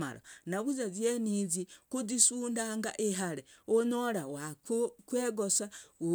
Navuza izienizi kuzisundanga ihare onyora wakegosa,